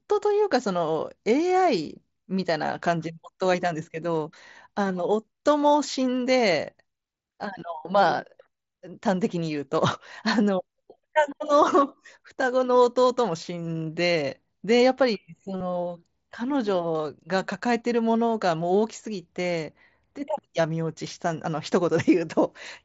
夫というかその AI みたいな感じの夫がいたんですけど、あの、夫も死んで、あの、まあ、端的に言うと、あの、双子の、双子の弟も死んで、で、やっぱり、その、彼女が抱えてるものがもう大きすぎて、で、多分闇落ちしたん、あの、一言で言うと、